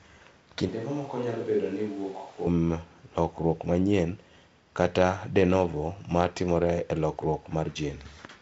Kinde mamoko nyalo bedo ni wuok kuom lokruok manyien (de novo) ma timore e kokruok mar jin.